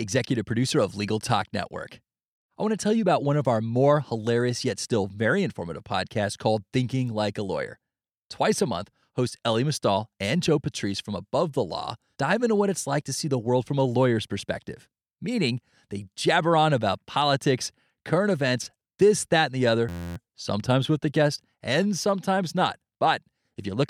executive producer of Legal Talk Network. I want to tell you about one of our more hilarious yet still very informative podcasts called Thinking Like a Lawyer. Twice a month, hosts Elie Mystal and Joe Patrice from Above the Law dive into what it's like to see the world from a lawyer's perspective, meaning they jabber on about politics, current events, this, that, and the other, sometimes with the guest and sometimes not. But if you're looking